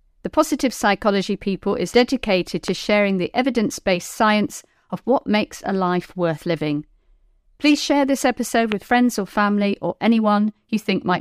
The Positive Psychology People is dedicated to sharing the evidence based science of what makes a life worth living. Please share this episode with friends or family or anyone you think might